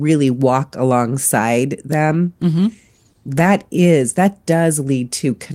really walk alongside them mm-hmm. that is that does lead to